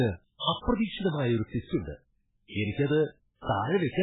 അപ്രതീക്ഷിതമായ ഒരു ട്വിസ്റ്റ് ഉണ്ട്. എനിക്ക് അത് താഴെ വയ്ക്കാൻ